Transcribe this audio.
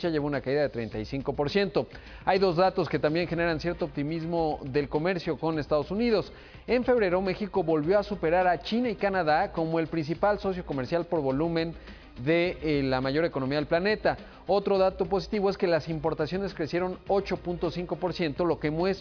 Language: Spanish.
lleva una caída de 35%. Hay dos datos que también generan cierto optimismo del comercio con Estados Unidos. En febrero, México volvió a superar a China y Canadá como el principal socio comercial por volumen de eh, la mayor economía del planeta. Otro dato positivo es que las importaciones crecieron 8.5%, lo que muestra